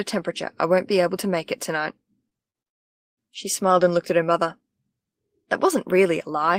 a temperature. I won't be able to make it tonight. She smiled and looked at her mother. That wasn't really a lie.